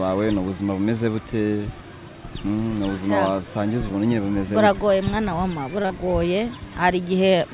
bawe ni ubuzima bumeze buteye Mm, ubuzima buzima wasangiza ubona nyine bumeze buragoye mwana wama buragoye hari igihe